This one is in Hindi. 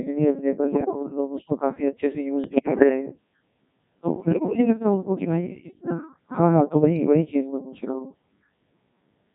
इजीली अवेलेबल है और लोग उसको काफी अच्छे से यूज भी कर रहे हैं तो न, वो नहीं लगता उनको कि भाई इतना हाँ हाँ तो वही वही चीज मैं पूछ रहा हूँ